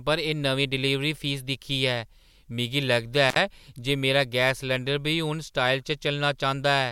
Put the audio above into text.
पर एह् नमीं डलीवरी फीस दिक्खी ऐ। मिगी लगदा ऐ जे मेरा गैस सलैंडर बी हून स्टाइल च चलना चांह्‌दा ऐ!